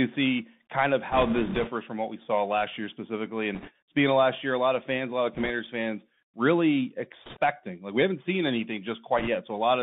to see kind of how this differs from what we saw last year, specifically. And speaking of last year, a lot of fans, a lot of Commanders fans, really expecting. Like we haven't seen anything just quite yet. So a lot of